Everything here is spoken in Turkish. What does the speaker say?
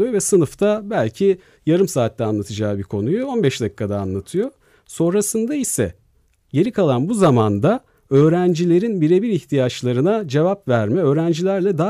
ve sınıfta belki yarım saatte anlatacağı bir konuyu 15 dakikada anlatıyor. Sonrasında ise geri kalan bu zamanda öğrencilerin birebir ihtiyaçlarına cevap verme, öğrencilerle daha